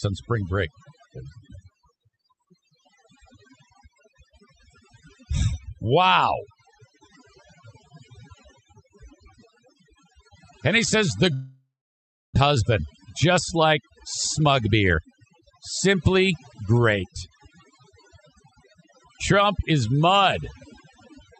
on spring break, ladies and gentlemen. Wow. Kenny says the husband, just like smug beer. Simply great. Trump is mud,